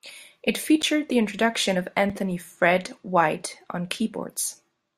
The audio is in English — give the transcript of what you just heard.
It featured the introduction of Anthony "Fred" White on keyboards.